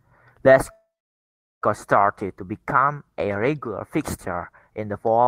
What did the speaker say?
Lescott started to become a regular fixture in the